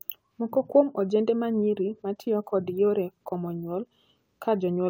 Moko kuom ojende ma nyiri ma tiyo kod yore komo nyuol ka jonyuolgi